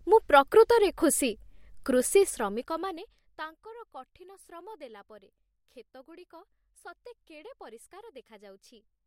ମୁଁ ପ୍ରକୃତରେ ଖୁସି, କୃଷି ଶ୍ରମିକମାନେ ତାଙ୍କର କଠିନ ଶ୍ରମ ଦେଲାପରେ, କ୍ଷେତଗୁଡ଼ିକ ସତେ କେଡ଼େ ପରିଷ୍କାର ଦେଖାଯାଉଛି!